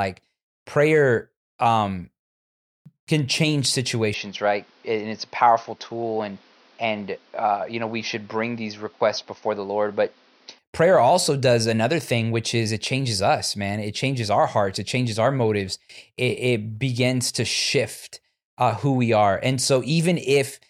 like prayer um can change situations, right? And it's a powerful tool and and uh you know we should bring these requests before the Lord, but prayer also does another thing which is it changes us, man. It changes our hearts, it changes our motives. It, it begins to shift uh who we are. And so even if